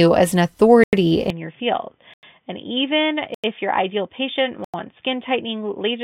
you as an authority in your field. And even if your ideal patient wants skin tightening laser treatments,